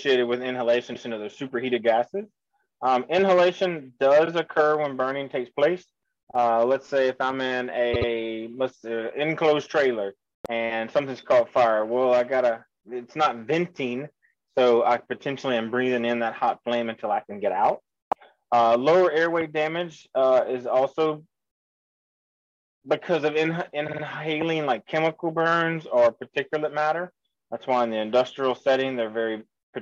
with inhalation of the superheated gases. Um, inhalation does occur when burning takes place. Uh, let's say if I'm in a uh, enclosed trailer and something's caught fire. Well, I gotta. It's not venting, so I potentially am breathing in that hot flame until I can get out. Uh, lower airway damage uh, is also because of in- inhaling like chemical burns or particulate matter. That's why in the industrial setting, they're very